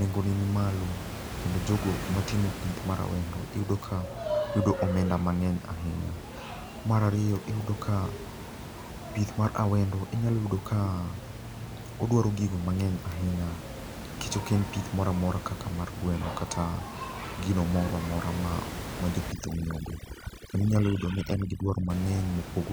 nengo ne ni malo kendo jogo matimo pith mar awendo iyudo ka yudo omenda mang'eny ahinya. Mar ariyo iyudo ka pith mar awendo inyalo yudo kaa odwaro gigo mang'eny ahinya nikech ok en pith moro amora kaka mar gweno kata gino moro amora ma jopith ong'iyogo kendo inyalo ni en gi dwaro mang'ey ma opogore.